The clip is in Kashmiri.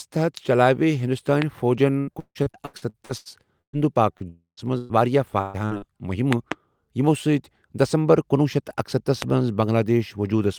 تحت، چلاوِ ہِنٛدوستٲنۍ فوجن کنوُہ شیتھ تہٕ اکسَتتس ہِنٛدوپاک منٛز واریاہ فاتِحانہٕ مُحِمہٕ، یِمو سۭتۍ دسمبر کنوُہ شیتھ تہٕ اکسَتتھ منٛز بنٛگلہ دیش ووٚجوٗدس